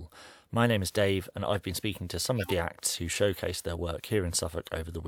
My name is Dave, and I've been speaking to some of the acts who showcased their work here in Suffolk over the